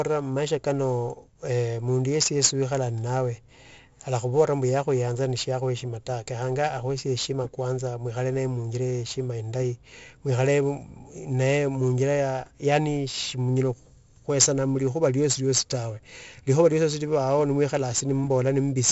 mmaisha kano ee mundu yesi yesu okharaa nnawe. Ola khubola mbu yakhuyanze ni siyakhuha ehashimata. Kenyakhanga akhuna eheshima kwanza mukhare nnaye munjiro ya eheshima endayi. Mwikhale bu nee muinjirea yani simunyala khukrawesana mulikhuba liosiliosi tawe. Likhuba liosiliosi libaba nemwikhala hasi nemumbola nembisia